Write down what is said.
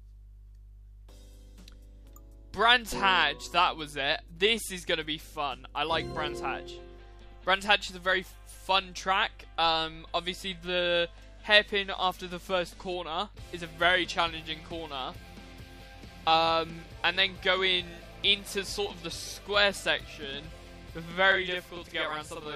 Brands Hatch, that was it. This is going to be fun. I like Brands Hatch. Brands Hatch is a very fun track. Um, obviously, the hairpin after the first corner is a very challenging corner. Um, and then going into sort of the square section. Very difficult to get around some of those